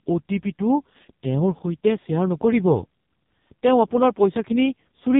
অ'.টি.পি.'টো তেওঁৰ সৈতে শ্বেয়াৰ নকৰিব। তেওঁ আপোনাৰ পইচাখিনি চুৰি